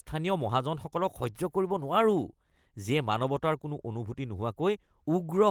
স্থানীয় মহাজনসকলক সহ্য কৰিব নোৱাৰো যিয়ে মানৱতাৰ কোনো অনুভূতি নোহোৱাকৈ উগ্ৰ